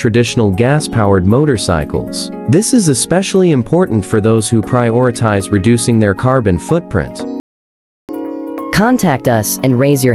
traditional gas-powered motorcycles. This is especially important for those who prioritize reducing their carbon footprint. Contact us and raise your